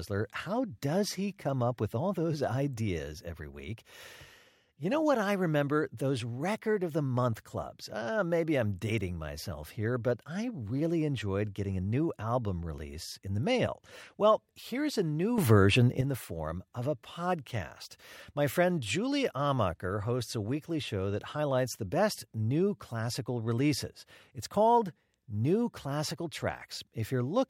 puzzler. How does he come up with all those ideas every week? You know what I remember? Those record of the month clubs. Uh, maybe I'm dating myself here, but I really enjoyed getting a new album release in the mail. Well, here's a new version in the form of a podcast. My friend Julie Amacher hosts a weekly show that highlights the best new classical releases. It's called New Classical Tracks. If you're looking